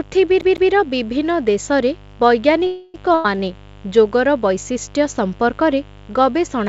ପୃଥିବୀର ବିଭିନ୍ନ ଦେଶରେ, ବୈଜ୍ଞାନିକମାନେ, ଯୋଗର ବୈଶିଷ୍ଟ୍ୟ ସମ୍ପର୍କରେ, ଗବେଷଣା